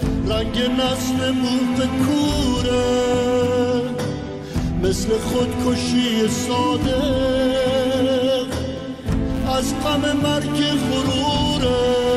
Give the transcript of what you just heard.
رنگ نسل مو کوره مثل خودکشی ساده از غم مرگ غروره